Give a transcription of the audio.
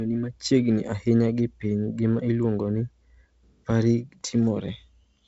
ni machiegni ahinya gi piny gima iluongo ni perigee timore.